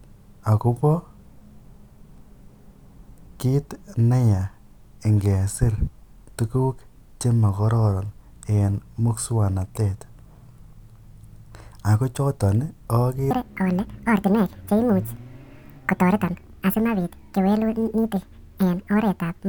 agobo kit neya ingesir tuguk chemokororon en muswoknatet. Ago choton agere ale ortinuek che imuch kotoreton asimapit kelutik en oretabmu.